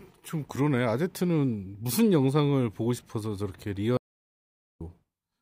좀 그러네. 아제트는 무슨 영상을 보고 싶어서 저렇게 리얼한 또